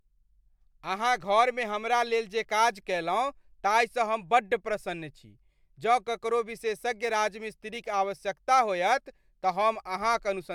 अहाँ घरमे हमरा लेल जे काज कयलहुँ ताहिसँ हम बड्ड प्रसन्न छी। जँ ककरो विशेषज्ञ राजमिस्त्रीक आवश्यकता होयत तऽ हम अहाँक